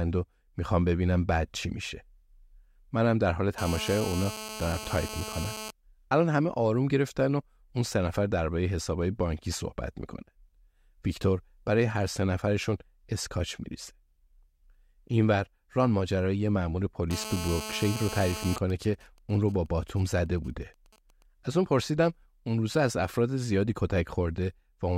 و میخوام ببینم بعد چی میشه منم در حال تماشای اونا دارم تایپ میکنم الان همه آروم گرفتن و اون سه نفر درباره حسابهای بانکی صحبت میکنه ویکتور برای هر سه نفرشون اسکاچ میریزه اینور ران ماجرای یه مأمور پلیس تو برکشیر رو تعریف میکنه که اون رو با باتوم زده بوده از اون پرسیدم اون روزه از افراد زیادی کتک خورده و